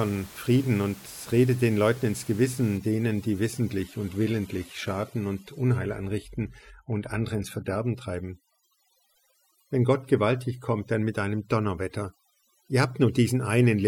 Frieden und redet den Leuten ins Gewissen, denen, die wissentlich und willentlich Schaden und Unheil anrichten und andere ins Verderben treiben. Wenn Gott gewaltig kommt, dann mit einem Donnerwetter. Ihr habt nur diesen einen